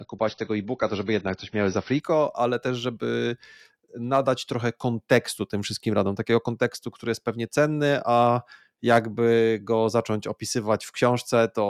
kupować tego e-booka, to żeby jednak coś miały za friko, ale też żeby nadać trochę kontekstu tym wszystkim radom, takiego kontekstu, który jest pewnie cenny, a jakby go zacząć opisywać w książce, to